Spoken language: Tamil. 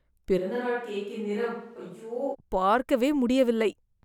பிறந்தநாள் கேக்கின் நிறம், ஐயோ, பார்க்கவே முடியவில்லை.